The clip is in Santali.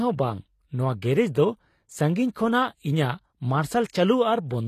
ᱵᱟᱝ ! ᱱᱚᱣᱟ ᱜᱮᱨᱮᱡᱽ ᱫᱚ ᱥᱟᱺᱜᱤᱧ ᱠᱷᱚᱱᱟᱜ ᱤᱧᱟᱹᱜ ᱢᱟᱨᱥᱟᱞ ᱪᱟᱹᱞᱩ ᱟᱨ ᱵᱚᱱᱫᱚ